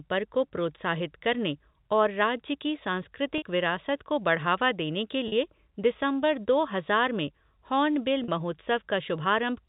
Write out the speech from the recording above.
संपर्क को प्रोत्साहित करने और राज्य की सांस्कृतिक विरासत को बढ़ावा देने के लिए दिसंबर दो हजार में हॉर्नबिल महोत्सव का शुभारंभ